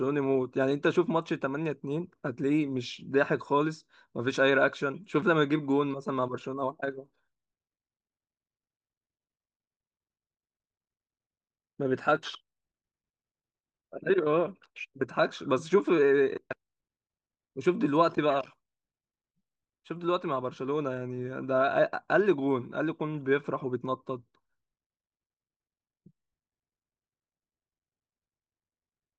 موت يعني انت شوف ماتش 8 2 هتلاقيه مش ضاحك خالص مفيش اي رياكشن شوف لما يجيب جون مثلا مع برشلونة او حاجه ما بيضحكش ايوه آه، مش بيضحكش بس شوف آه، شوف دلوقتي بقى شوف دلوقتي مع برشلونة يعني ده اقل جون اقل جون بيفرح وبيتنطط